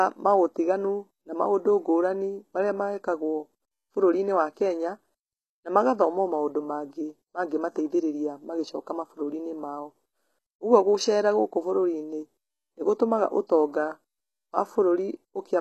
maũtiganu na maũndũ ngũrani marĩa mekagwo bũrũri-inĩ wa Kenya, na magathoma o maũndũ mangĩ, mangĩmateithĩrĩria magĩcoka mabũrũri-inĩ mao, ũguo gũcera gũkũ bũrũri-inĩ nĩ gũtũmaga ũtonga wa bũrũri